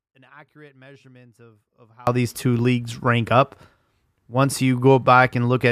these two leagues rank up once you go back and look at